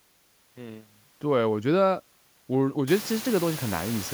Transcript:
嗯，对，我觉得我我觉得其实这个东西很难预测，